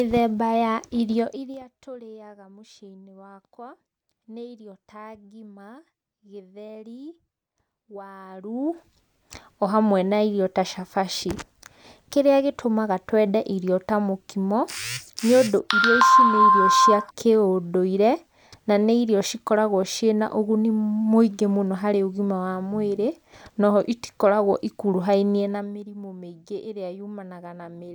Mĩthemba ya irio iria tũrĩaga mũciĩ-inĩ wakwa, nĩ irio ta ngima, gĩtheri, waru, o hamwe na irio ta cabaci, kĩrĩa gĩtũmaga twende irio ta mũkimo, nĩũndũ irio ici nĩ irio cia kĩũndũire, na nĩ irio cikoragwo ciĩna ũguni mũingĩ mũno harĩ ũgima wa mwĩrĩ, noho itikoragwo ikuruhainie na mĩrimũ maingĩ ĩrĩa yumanaga na